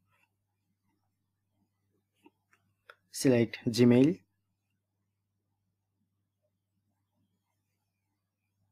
select Gmail